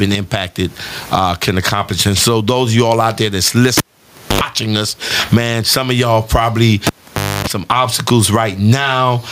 been impacted, uh, can accomplish. And so, those you all out there that's listening watching us, man, some of y'all probably some obstacles right now.